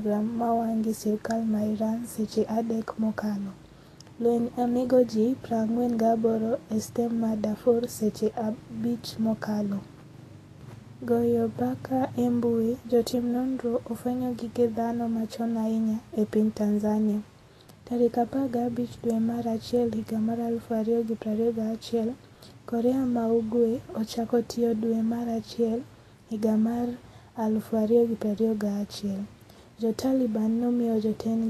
mawang' gi sirikal mar Iran Seche 3 mokalo Lweny onego ji 48 e stem mar Darfur Seche 5 mokalo Goyo mbaka e mbui Jotim nonro ofwenyo gige dhano machon ahinya e piny Tanzania 15 dwe mar achiel higa mar 2021 Korea ma Ugwe ochako tiyo dwe mar achiel higa mar 2021 Jo Taliban nomiyo jotendgi